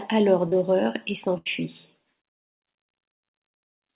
alors d'horreur et s'enfuit.